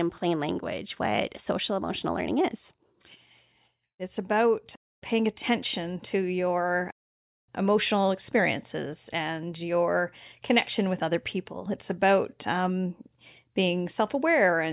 in plain language what social emotional learning is? It's about paying attention to your emotional experiences and your connection with other people. It's about um, being self aware